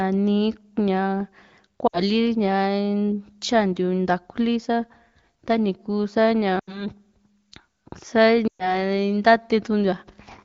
nii ña ku´a li ña tyantiu ntaa´kuli sa tani kuu sa ñaa-m sa ntatentiu